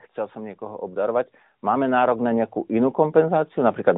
chcel som niekoho obdarovať. Máme nárok na nejakú inú kompenzáciu, napríklad